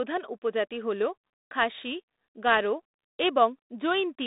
প্রধান উপজাতি হল খাসি, গারো এবং জৈন্তিয়া।